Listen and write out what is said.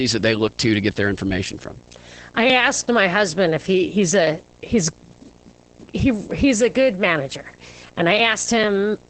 that they look to to get their information from. I asked my husband if he he's a he's he he's a good manager, and I asked him